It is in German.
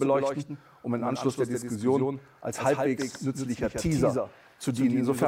zu beleuchten, um im Anschluss der Diskussion als halbwegs nützlicher Teaser zu dienen.